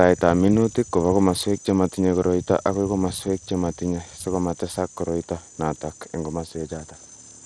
naktaetap minutik koba komoswek che ma tinyei koroito agoi komoswek che ma tinyei, si koma tesak koroito notok eng' komoswek chotok.